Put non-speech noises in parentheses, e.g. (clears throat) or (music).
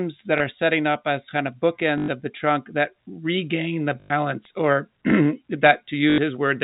that are setting up as kind of bookends of the trunk that regain the balance, or (clears throat) that, to use his word